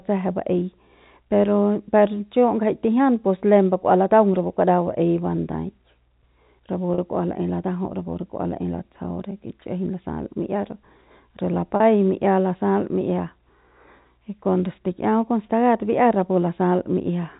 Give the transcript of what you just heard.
batsje baei per per chu ngjai tijian pus lembu kua lataun rapu kara baei bandaik rapu re kua laei latajau rapu re kua laei latsjau re kichjiñ lasal mi'ia rapu re lapai mi'ia lasal mi'ia kon re stikiuaung mi'ia rapu lasal mi'ia